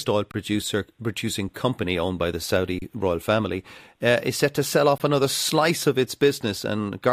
oil producer producing company owned by the Saudi royal family, uh, is set to sell off another slice of its business and